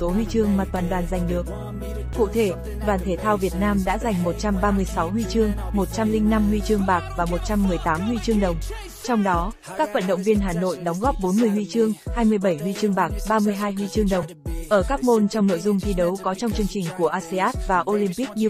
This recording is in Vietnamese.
số huy chương mà toàn đoàn giành được. Cụ thể, đoàn thể thao Việt Nam đã giành 136 huy chương, 105 huy chương bạc và 118 huy chương đồng. Trong đó, các vận động viên Hà Nội đóng góp 40 huy chương, 27 huy chương bạc, 32 huy chương đồng. Ở các môn trong nội dung thi đấu có trong chương trình của ASEAN và Olympic như